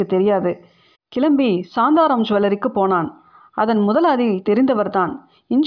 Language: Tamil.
தெரியாது கிளம்பி சாந்தாரம் ஜுவல்லரிக்கு போனான் அதன் முதலாதி தெரிந்தவர்தான்